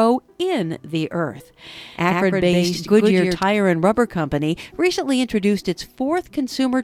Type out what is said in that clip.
in the Earth. Akron based Goodyear Tire and Rubber Company recently introduced its fourth consumer